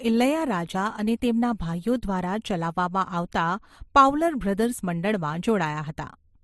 ઇલૈયારાજા અને તેમના ભાઈઓ દ્વારા ચલાવવામાં આવતા પાવલર બ્રધર્સ મંડળમાં જોડાયા હતા.